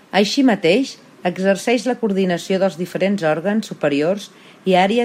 Així mateix, exerceix la coordinació dels diferents òrgans superiors i àrees